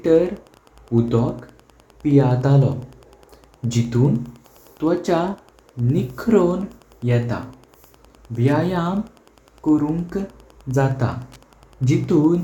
Litre उदक पियातलो जिणे त्वचा निखरोण येता। व्यायाम करुंक जाता जिणे